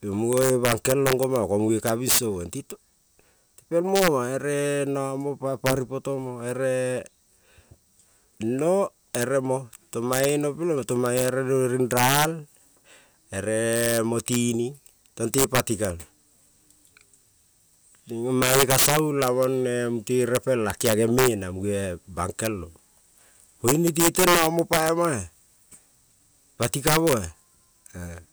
mungoe bankelong gongma ko munge ka binsomo, tepel moema ere namo pai pari potono ere no ere mo tong mang no peleng tong mange no re renral ere mo tining tongte pati kaong mange ka savung lamangne te repela kiage me na muge bankel-ong koing nete teng nam mo paimo, pati kamo